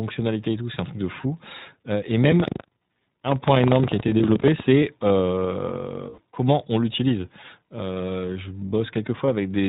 fonctionnalités et tout, c'est un truc de fou. Euh, et même un point énorme qui a été développé, c'est euh, comment on l'utilise. Euh, je bosse quelquefois avec